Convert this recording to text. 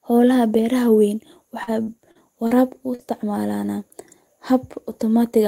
Hawlaha beeraha waaweyni waxay waraabka u isticmaalaan habab otomaatig